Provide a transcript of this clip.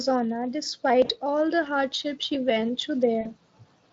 Arizona, despite all the hardships she went through there.